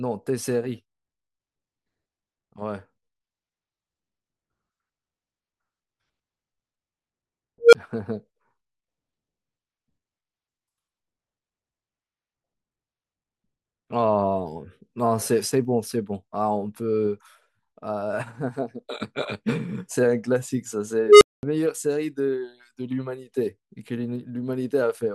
Non, tes séries. Ouais. Oh, non, c'est c'est bon, c'est bon. Ah, on peut. ah, c'est un classique, ça. C'est meilleure série de, de l'humanité et que l'hum- l'humanité a fait,